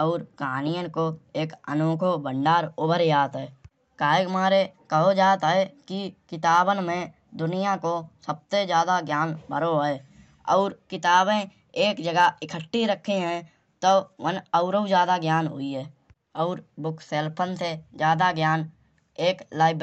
और कहानियन को एक अनोखो भंडार उभरि आत हैं। काहे के मारे कहो जात है कि किताबन में दुनिया को सबते ज्यादा ज्ञान भरो है। और किताबायें एक जगह इकट्ठी रखी हैं। तउ वहन औरओ ज्यादा ज्ञान हुयेह। और बुकशेल्फन ते ज्यादा ज्ञान एक